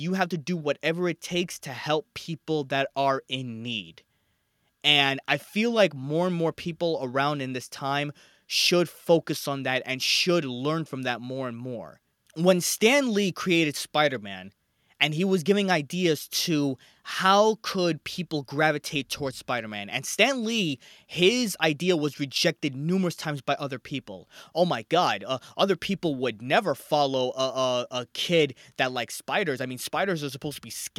you have to do whatever it takes to help people that are in need. And I feel like more and more people around in this time should focus on that and should learn from that more and more. When Stan Lee created Spider Man, and he was giving ideas to how could people gravitate towards Spider-Man. And Stan Lee, his idea was rejected numerous times by other people. Oh my God, uh, other people would never follow a, a, a kid that likes spiders. I mean, spiders are supposed to be scary,